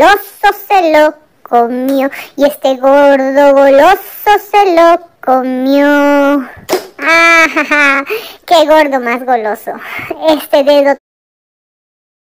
goloso se lo comió y este gordo goloso se lo comió. Qué gordo más goloso. Este dedo traviesoso.